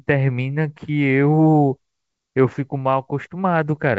termina que eu eu fico mal acostumado, cara.